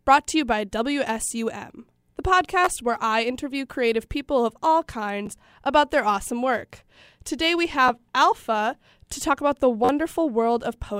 brought to you by WSUM, the podcast where I interview creative people of all kinds about their awesome work. Today we have Alpha to talk about the wonderful world of